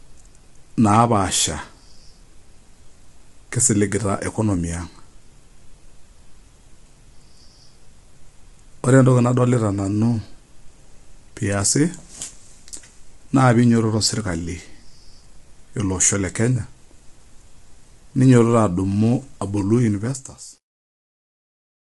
napaasha kisiligita ekonomi ang'. Ore ntoki nadolita nanu easi, naa kenyototo sirkali le losho le Kenya, nenyototo adumu abolu investors